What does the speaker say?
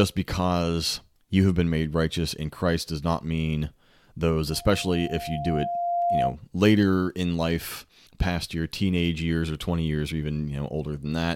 just because you have been made righteous in Christ does not mean those, especially if you do it, you know, later in life, past your teenage years or 20 years or even, you know, older than that.